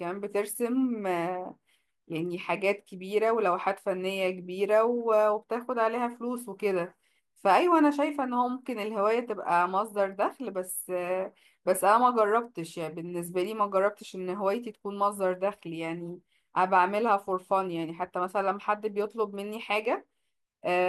كمان بترسم آه، يعني حاجات كبيرة ولوحات فنية كبيرة و- وبتاخد عليها فلوس وكده فأيوة أنا شايفة إن هو ممكن الهواية تبقى مصدر دخل بس بس أنا ما جربتش يعني بالنسبة لي ما جربتش إن هوايتي تكون مصدر دخل يعني أنا بعملها فور فان يعني حتى مثلا لما حد بيطلب مني حاجة